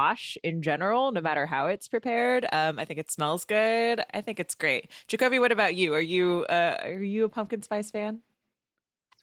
squash in general, no matter how it's prepared. Um, I think it smells good. I think it's great. Jacoby, what about you? Are you uh, are you a pumpkin spice fan?